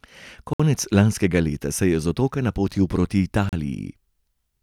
Konec lanskega leta se je z Otoka napotil proti Italiji.